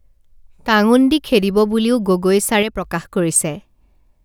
টাঙোন দি খেদিব বুলিও গগৈচাৰে প্ৰকাশ কৰিছে